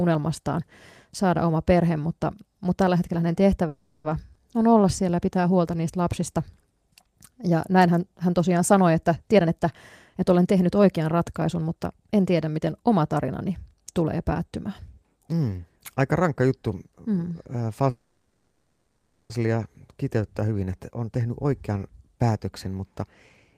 unelmastaan saada oma perhe, mutta, mutta tällä hetkellä hänen tehtävä on olla siellä, pitää huolta niistä lapsista. Ja näin hän, hän tosiaan sanoi, että tiedän, että, että olen tehnyt oikean ratkaisun, mutta en tiedä, miten oma tarinani tulee päättymään. Mm. Aika rankka juttu. Mm. Äh, Faslia kiteyttää hyvin, että on tehnyt oikean päätöksen, mutta